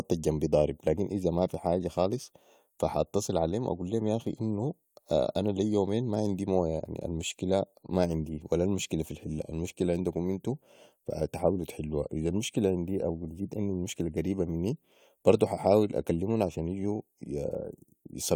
الجنبي طارب لكن إذا مافي حاجه خالص فا ح اتصل عليهم أقوليهم ياخي انو أنا لي يومين ماعندي مويه المشكله ماعندي والمشكله مافي الحله المشكله عندكم أنتو فتحاولو تحلوها اذا المشكله إذا المشكله عندي او لقيت انو المشكله قريبه مني برضو ح أحاول اكلمم عشان يجو